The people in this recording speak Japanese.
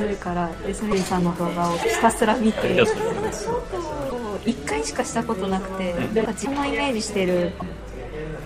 いからでそれさんの動画をひたすら見て。ありがいます回しかしたことなくて、なんか自分のイメージしてる